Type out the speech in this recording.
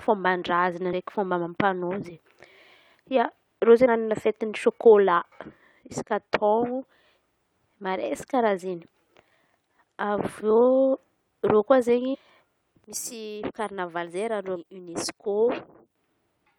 fomban-drazana ndraiky fomba amam-panao izen̈y. Ia, reo izen̈y manan̈o resety sôkôla isaka taôno maresaka raha izen̈y. Avy eo reo koa izen̈y misy karnavaly zay hiaran'ireo UNESCO